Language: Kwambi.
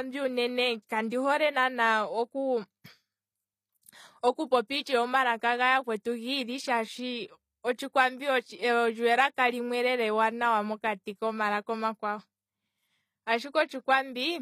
uunene kandi hole nande oku popya omalaka gamwe giili, shaashi otshikwambi olyo elaka limwe lela ewanawa mokati komalaka omakwawo, ashike otshikwambi.